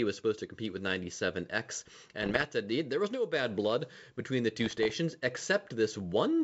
was supposed to compete with 97X, and Matt said there was no bad blood between the two stations, except this one